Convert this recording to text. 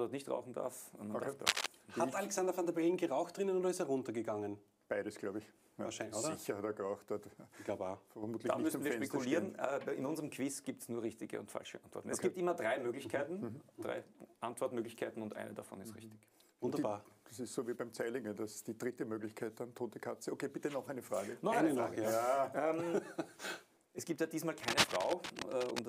dort nicht rauchen darf. Und man okay. darf doch. Hat Alexander van der Bellen geraucht drinnen oder ist er runtergegangen? Beides, glaube ich. Ja, Wahrscheinlich, oder? Sicher hat er geraucht. Hat. Ich glaube auch. Vermutlich da nicht müssen wir Fenster spekulieren. Stehen. Äh, in unserem Quiz gibt es nur richtige und falsche Antworten. Okay. Es gibt immer drei Möglichkeiten, mhm. drei Antwortmöglichkeiten und eine davon ist richtig. Wunderbar. Die, das ist so wie beim Zeilinger, das ist die dritte Möglichkeit, dann tote Katze. Okay, bitte noch eine Frage. Noch eine, eine Frage. Noch, ja. Ähm, es gibt ja diesmal keine Frau äh, unter